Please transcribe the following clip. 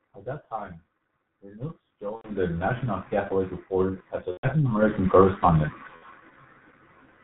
At that time, Lernoux joined the "National Catholic Reporter" as a Latin American correspondent.